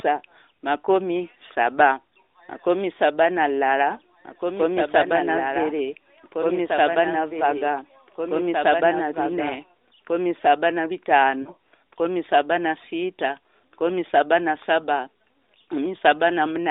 makomi saba, makomi saba na lyelala, makomi saba na vivele, makomi saba na vuvaga. makomi saba na vinne, makomi saba na vitano, makomi saba na sita, makomi saba na saba, makomi saba na